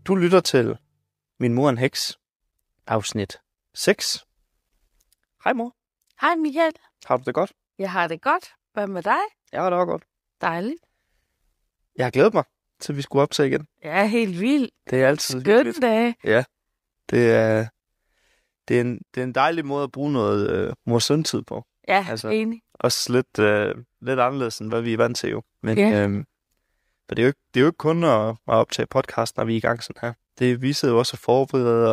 Du lytter til Min mor en heks, afsnit 6. Hej mor. Hej Michael. Har du det godt? Jeg har det godt. Hvad med dig? Jeg har det også godt. Dejligt. Jeg har glædet mig til, vi skulle optage igen. Ja, helt vildt. Det er altid Skøn dag. Ja. Det er, det, er en, det er en dejlig måde at bruge noget øh, mor søn på. Ja, altså, enig. Også lidt, øh, lidt anderledes, end hvad vi er vant til jo. Men, ja. øhm, for det er jo ikke, det er jo ikke kun at, at optage podcast, når vi er i gang sådan her. Det, viser jo også at forbereder